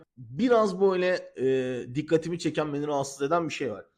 Biraz böyle e, dikkatimi çeken beni rahatsız eden bir şey var.